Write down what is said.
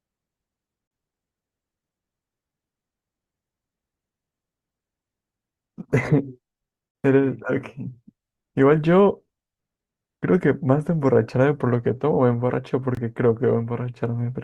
Eres- ok. Igual yo... Creo que más de emborracharme por lo que tomo, me emborracho porque creo que voy a emborracharme, pero